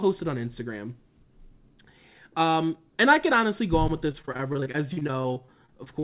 post it on Instagram. Um, and I could honestly go on with this forever. Like as you know, of